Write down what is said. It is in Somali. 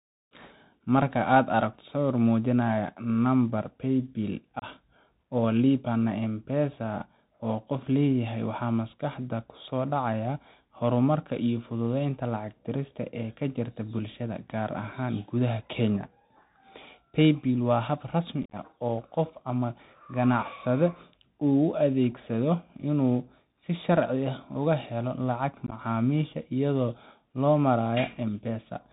Marka aad aragto sawir muujinaya nambar Paybill ah oo Lipa na M-PESA ah oo qof leeyahay, waxa maskaxda ku soo dhacaya horumarka iyo fududeynta lacag dirista ee ka jirta bulshada, gaar ahaan gudaha Kenya. Paybill waa hab rasmi ah oo qof ama ganacsade u adeegsado inuu si sharci ah uga helo lacag macaamiisha iyada oo loo marayo M-PESA.